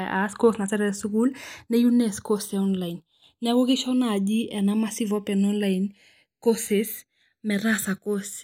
tesukul neyieu neas ekos e online neaku kisho massive open online courses course metaasa kos